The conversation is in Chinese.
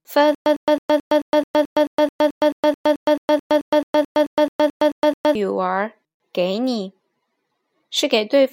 Further you are，给你，是给对